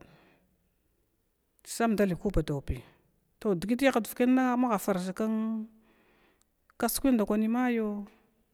samdal bi koba daubi to dgiti dvakai nna maha farʒha kaskwing ndakwa mayo